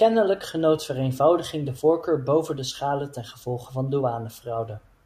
Kennelijk genoot vereenvoudiging de voorkeur boven de schade ten gevolge van douanefraude.